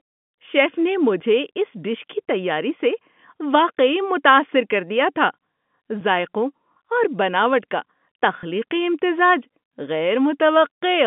chef نے مجھے اس ڈش کی تیاری سے واقعی متاثر کر دیا تھا؛ ذائقوں اور بناوٹ کا تخلیقی امتزاج غیر متوقع